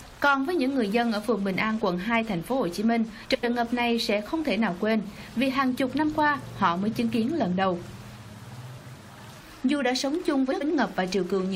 Còn với những người dân ở phường Bình An, quận 2, thành phố Hồ Chí Minh, trận ngập này sẽ không thể nào quên, vì hàng chục năm qua họ mới chứng kiến lần đầu. Dù đã sống chung với nước ngập và triều cường